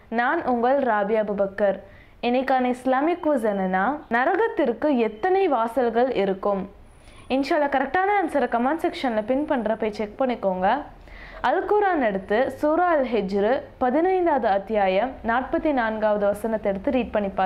நான் உங்கள் ராபியா புபக்கர் இன்னைக்கான இஸ்லாமிக் குவிஸ் என்னன்னா நரகத்திற்கு எத்தனை வாசல்கள் இருக்கும் இன்ஷால்லா கரெக்டான ஆன்சரை கமெண்ட் செக்ஷனில் பின் பண்ணுறப்ப செக் பண்ணிக்கோங்க அல்குரான் எடுத்து சூரா அல் ஹெஜ்ரு பதினைந்தாவது அத்தியாயம் நாற்பத்தி நான்காவது வசனத்தை எடுத்து ரீட் பண்ணி